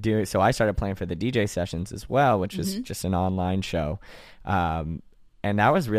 do so. I started playing for the DJ sessions as well, which mm-hmm. is just an online show. Um, and that was really